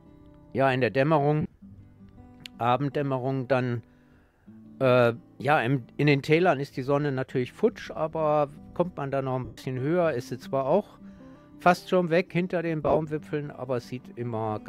ja, in der Dämmerung, Abenddämmerung, dann äh, ja, im, in den Tälern ist die Sonne natürlich futsch, aber kommt man da noch ein bisschen höher, ist sie zwar auch fast schon weg hinter den Baumwipfeln, aber es sieht immer